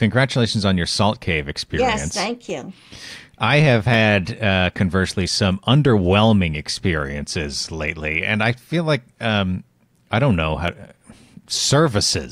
congratulations on your salt cave experience. Yes, thank you. I have had, uh, conversely, some underwhelming experiences lately, and I feel like um, I don't know how services